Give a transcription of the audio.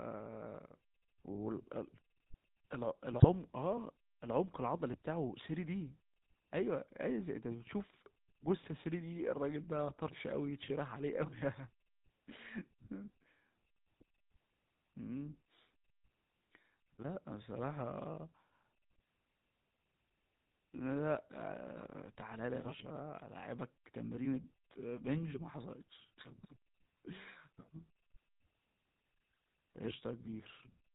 آه الع- العمق اه العمق العضلي بتاعه 3 دي ايوه ايوه زي انت بتشوف جثه 3 دي الراجل ده طرش قوي يتشرح عليه قوي مم. لا بصراحه لا آه، تعالى لي يا باشا العبك تمرينة بنج ما حصلتش قشطه يا كبير